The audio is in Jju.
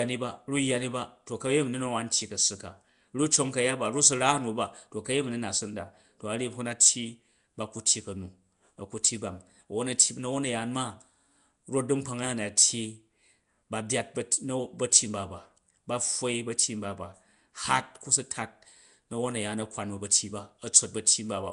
ni ba ryyu yya n ba, to ka̱yemi na̱ wa nu nttyi ka̱ssa ka, nyu cong ka̱ya ba ryu su ra a̱nu ba to ka̱yemi na na ar su nda, to a̱ ryyi ku na tyyi ba ku tyyi ka̱nu, a ku tyyi bang a̱won, na tyi na̱won na̱yaan ma rot du̱nkpong a̱ya na tyi ba byat ba̱tyi naw ba̱fyyi nba ba, ba pfwoi ba̱tyyi nba ba hat ku su tat na̱won na̱yaan a̱ kwan bu̱ ba̱tyyi ba, a̱tsot ba̱ tyyi nba ba